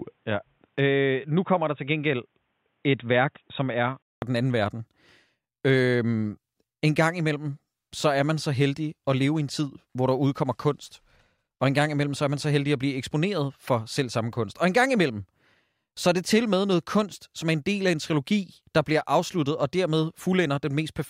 uret. Ja. Øh, nu kommer der til gengæld et værk, som er for den anden verden. Øh, en gang imellem, så er man så heldig at leve i en tid, hvor der udkommer kunst. Og en gang imellem, så er man så heldig at blive eksponeret for selv samme kunst. Og en gang imellem, så er det til med noget kunst, som er en del af en trilogi, der bliver afsluttet, og dermed fuldender den mest